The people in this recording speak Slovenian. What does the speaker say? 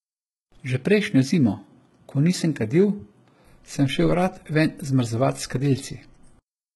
Že prejšnjo zimo, ko nisem kadil, sem šel rad ven zmrzovat s kadilci.